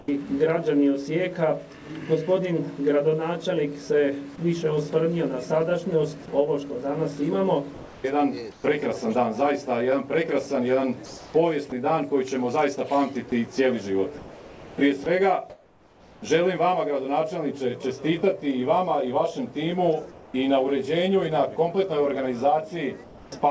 Građani Osijeka, gospodin gradonačelnik se više osvrnio na sadašnjost, ovo što danas imamo. Jedan prekrasan dan, zaista jedan prekrasan, jedan povijesni dan koji ćemo zaista pamtiti cijeli život. Prije svega, želim vama, gradonačelniče, čestitati i vama i vašem timu i na uređenju i na kompletnoj organizaciji